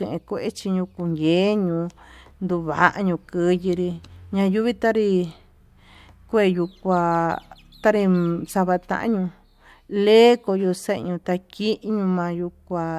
kue kuechiño kundeñu ñuu vañuu kuu yenri ñavii tanrí kueyuu kua tanre xavataño lekoñuxeño takiño ma'a yuu kuan